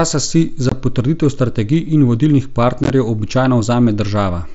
časa si za potrditev strategij in vodilnih partnerjev običajno vzame država.